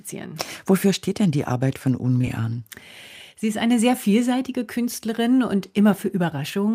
Wofür steht denn die Arbeit von Unme an? Sie ist eine sehr vielseitige Künstlerin und immer für Überraschungen